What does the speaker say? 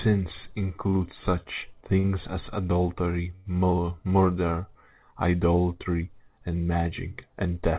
sins included such things as adultery, murder, idolatry and magic, and